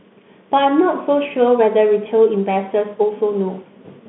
but I'm not so sure whether retail investors also know